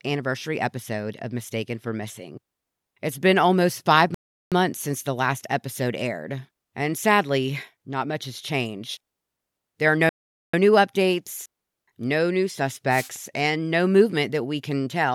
anniversary episode of Mistaken for Missing. It's been almost five months since the last episode aired, and sadly, not much has changed. There are no new updates, no new suspects, and no movement that we can tell